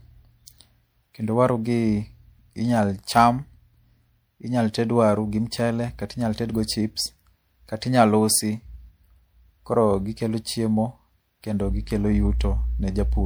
kendo warugi inyalo cham inyalo ted waru gi michele, kata inyalo tedhgo chips kata binyalom usi koro gikelo chiemo kendo gikelo yuto ne japur.